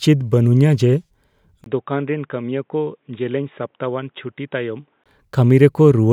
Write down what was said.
ᱱᱤᱥᱪᱤᱛ ᱵᱟᱹᱱᱩᱧᱟ ᱡᱮ ᱫᱳᱠᱟᱱ ᱨᱮᱱ ᱠᱟᱹᱢᱤᱭᱟᱹ ᱠᱚ ᱡᱮᱞᱮᱧ ᱦᱟᱯᱛᱟᱣᱟᱱ ᱪᱷᱩᱴᱤ ᱛᱟᱭᱚᱢ ᱠᱟᱹᱢᱤ ᱨᱮᱠᱚ ᱨᱩᱣᱟᱹᱲᱟ